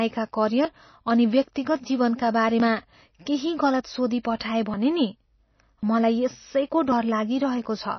तपाईँका करियर अनि व्यक्तिगत जीवनका बारेमा केही गलत सोधिपठाएँ भने नि? मलाई यसैको डर लागिरहेको छ।